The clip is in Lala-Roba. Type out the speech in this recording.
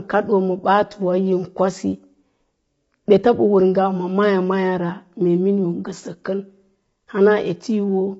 kadoo ma ɓaatəwa yin kwasi beta ɓə wər ngaa gə mayá mayá ra mee miniu nəsə ran hana ete yi wo